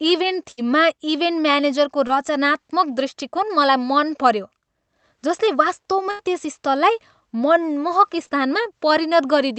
event थिममा event म्यानेजरको रचनात्मक दृष्टिकोण मलाई मन पऱ्यो, जसले वास्तवमै त्यस स्थललाई मनमोहक स्थानमा परिणत गरिदिएको